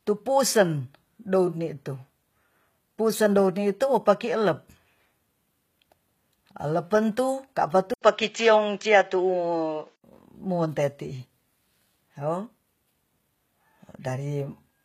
tupusen doune'tu pusen doune'tu opaki eleb eleppentu kapakipatu ciongcia tu'u munte ti'i dari